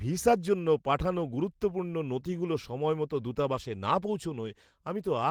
ভিসার জন্য পাঠানো গুরুত্বপূর্ণ নথিগুলো সময়মতো দূতাবাসে না পৌঁছনোয় আমি তো